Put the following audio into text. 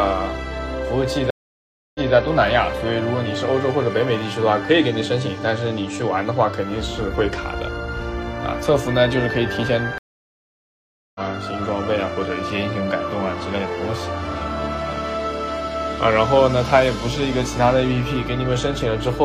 服务器在东南亚，所以如果你是欧洲或者北美地区的话，可以给你申请，但是你去玩的话肯定是会卡的。啊，测服呢，就是可以提前啊、新装备啊，或者一些英雄改动啊之类的东西。啊，然后呢，它也不是一个其他的 APP，给你们申请了之后